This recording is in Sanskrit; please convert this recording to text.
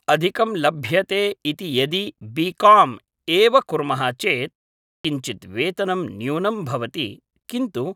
अधिकं लभ्यते इति यदि बि. कोम्. एव कुर्मः चेत् किञ्चित् वेतनं न्यूनम् भवति किन्तु